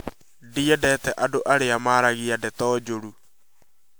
Ndiendete andũ arĩa maaragia ndeto njũru